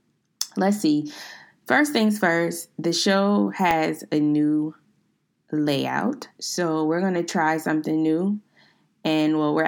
let's see first things first the show has a new layout so we're going to try something new and well we're